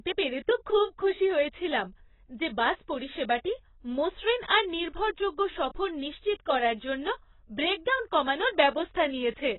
পেরে তো খুব খুশি হয়েছিলাম যে বাস পরিষেবাটি মসৃণ আর নির্ভরযোগ্য সফর নিশ্চিত করার জন্য ব্রেকডাউন কমানোর ব্যবস্থা নিয়েছে।